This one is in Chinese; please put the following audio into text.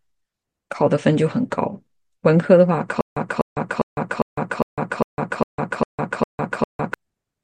考的分就很高；文科的话，考